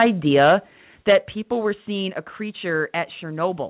idea that people were seeing a creature at chernobyl